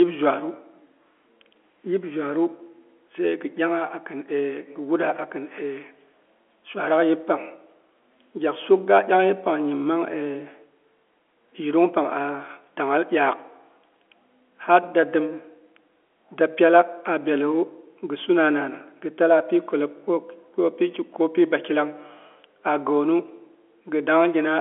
Yip zwanu, sai gɨ dyaangha akin gɨ wura akin shuarak yippang. Gyaksuk gaa dyang yip pang nyim mang yirung pang a tang'nghal diyaak. Had da dɨm da pyalla, a byalewu gɨ suna nan. Gɨ tala pi kɨlab kopi bakilang a goonu gɨ dangina